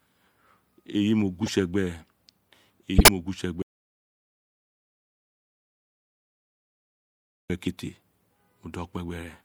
eyi mo guwo itse gbe eyi mo gu wo itse gbe wi ekete modokpe gbere